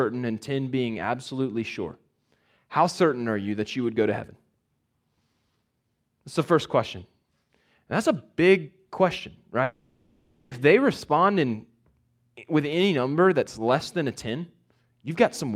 certain, and 10 being absolutely sure. How certain are you that you would go to heaven? That's the first question. And that's a big question, right? if they respond in, with any number that's less than a 10, you've got some